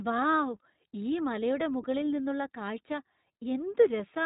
Wow ! ഈ മലയുടെ മുകളിൽ നിന്നുള്ള കാഴ്ച എന്ത് രസാ!